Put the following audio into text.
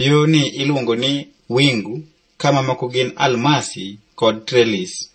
yoo ni iluongo ni "wingu" ka mamoko gin "almasi" kod "trellis".